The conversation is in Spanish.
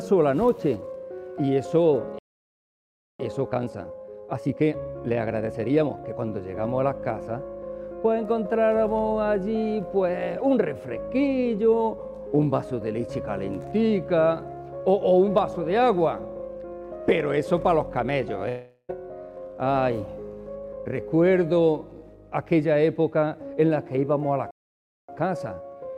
sola noche y eso, eso cansa. Así que le agradeceríamos que cuando llegamos a las casas, pues encontráramos allí pues un refresquillo, un vaso de leche calentica o, un vaso de agua. Pero eso para los camellos, Ay, recuerdo aquella época en la que íbamos a las casas